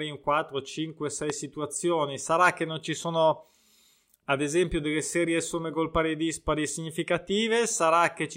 in 4, 5, 6 situazioni sarà che non ci sono ad esempio delle serie somme gol pari e dispari significative sarà che ci